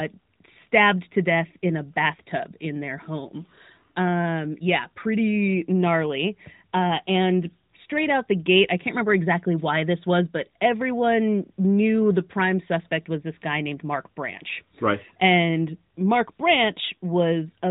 stabbed to death in a bathtub in their home. Um, yeah, pretty gnarly. Uh, and straight out the gate, I can't remember exactly why this was, but everyone knew the prime suspect was this guy named Mark Branch. Right. And Mark Branch was